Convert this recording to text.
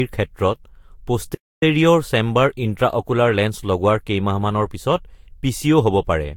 ক্ষেত্ৰত, posterior chamber intraocular lens লগোৱাৰ কেইমাহমানৰ পিছত পিচিঅ' হ’ব পাৰে।